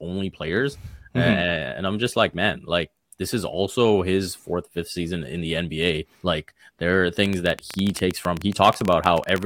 only players, Mm-hmm. And I'm just like, man, like this is also his fourth, fifth season in the NBA. Like there are things that he takes from. He talks about how every